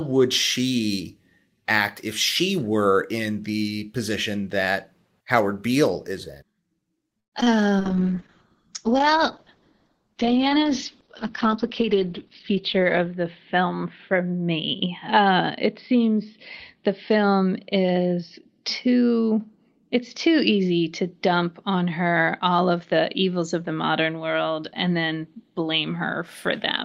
would she act if she were in the position that Howard Beale is in? Um, well, Diana's a complicated feature of the film for me. Uh, it seems the film is too it's too easy to dump on her all of the evils of the modern world and then blame her for them